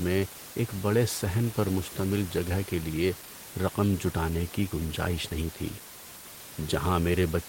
میں ایک بڑے صحن پر مشتمل جگہ کے لیے رقم جٹانے کی گنجائش نہیں تھی جہاں میرے